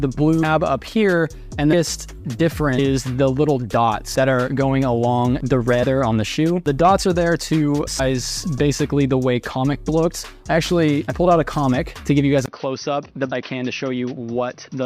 the blue tab up here and biggest difference is the little dots that are going along the red leather on the shoe. The dots are there to symbolize basically the way comic looked. Actually, I pulled out a comic to give you guys a close up, the I can to show you what the,